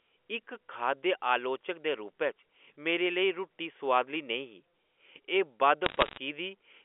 इक खाद्य आलोचक दे रूपै च मेरे लेई रुट्टी सोआदली नेईं ही। एह् बद्ध पक्की दी